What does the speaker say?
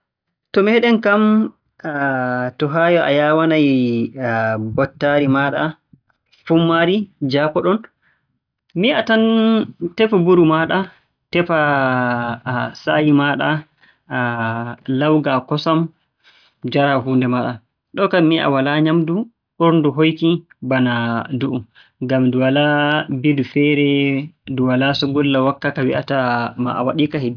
To meeɗen kam to no a yaawanay mbottaari maaɗa - fummaari, njaafo-ɗon. Mi yi'a tan tefu mburu maaɗa, tefaa saayi maaɗa lawgaa kosam njaraa huunde maaɗa. Ɗo'o kam mi yi'a walaa nyaamndu ɓurndu hoyki bana ndu'u. Ngam ndu walaa mbidu feere, ndu walaa sungulla wokka ka wi'ata maa a waɗiika